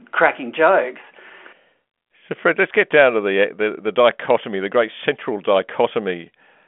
cracking jokes. So, Fred, let's get down to the, uh, the, the dichotomy, the great central dichotomy